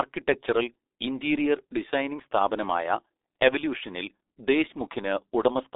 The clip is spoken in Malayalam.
ആർക്കിടെക്ചറൽ, ഇൻറ്റീരിയർ ഡിസൈനിംഗ് സ്ഥാപനമായ എവല്യൂഷനിൽ ദേശ്മുഖിന്